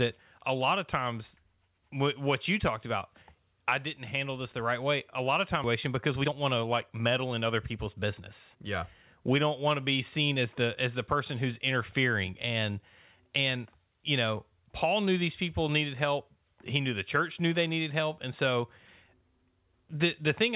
that a lot of times w- what you talked about I didn't handle this the right way. A lot of times situation because we don't want to like meddle in other people's business. Yeah. We don't want to be seen as the as the person who's interfering and and you know, Paul knew these people needed help. He knew the church knew they needed help and so the the thing